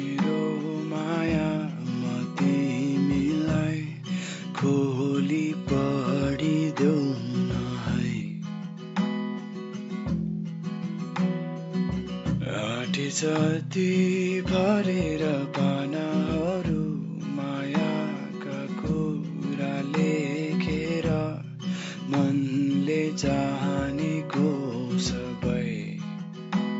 मेरो माया म तिमीलाई खोली पढिदेऊ न है आँटी जति भरेर पा